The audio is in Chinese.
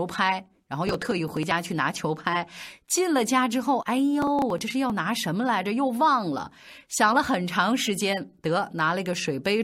拍。然后又特意回家去拿球拍，进了家之后，哎呦，我这是要拿什么来着？又忘了，想了很长时间，得拿了一个水杯